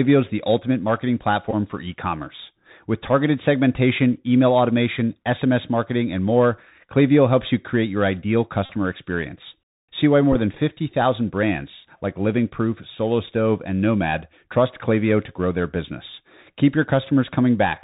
is the ultimate marketing platform for e commerce. With targeted segmentation, email automation, SMS marketing, and more, Klaviyo helps you create your ideal customer experience. See why more than 50,000 brands like Living Proof, Solo Stove, and Nomad trust Klaviyo to grow their business. Keep your customers coming back.